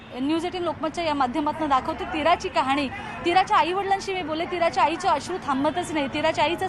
news eighteen लोकमतच्या या माध्यमातून दाखवते तिराची कहाणी तिराच्या आईवडिलांशी मी बोले तिराच्या आईचे अश्रू थांबतच नाही तिराच्या आईचं